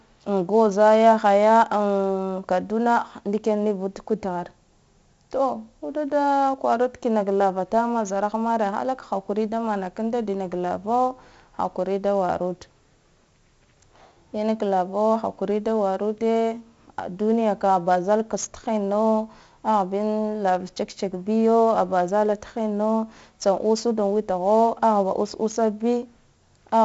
in guze yahaya in kaduna ndiken nuvud kwit hare, to uɗa da kwarud ka inaka lava dahmar zarah mare halak haquri da manakanda dinaka lavo hakuri da warud, inaka lava hakuri da warude a duniya kam bazala ka thimna ahbi n lava ka check-check biyo a bazala thinma tsa usuda witho ah ba us us bi ah